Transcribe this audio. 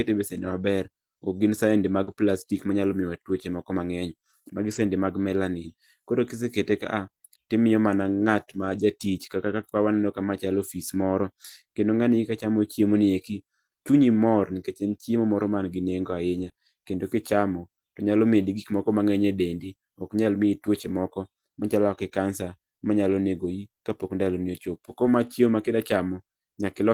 ok gin sende mag plastic ma nyalo kelonwa tuoche moko mang'eny magi sende mag melanin kisekete ka a timiyo mana ng'at ma jatich kaka kaa waneno ka chalo ofis moro kendo ng'eny gi ka chamo chimoni eki chunyi mor nikech en chiemo moro man gi neng'o ahinya kendi kichamo to nyalo medi gik moko ma ng'eny e dendi ok nyal mi i tuoche moko machalo kaka kansa manyalo nego i ka pok ndalo ni ochopo, koro mae chiemo ma kida chamo ilose